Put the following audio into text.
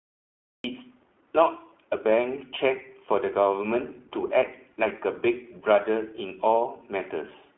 it's not a blank cheque for the government to act like a big brother in all matters